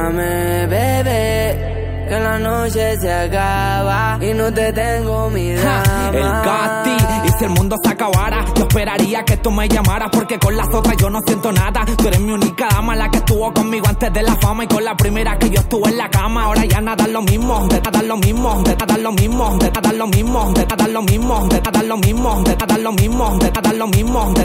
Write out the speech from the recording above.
bebé, que la noche se acaba y no te tengo mi el Gatti, y si el mundo se acabara, yo esperaría que tú me llamaras porque con las otras yo no siento nada. Tú eres mi única dama, la que estuvo conmigo antes de la fama y con la primera que yo estuve en la cama. Ahora ya nada es lo mismo, desde